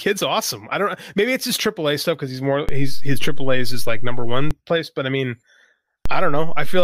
Kid's awesome. I don't know. Maybe it's his AAA stuff because he's more he's his AAA is his like number one place. But I mean, I don't know. I feel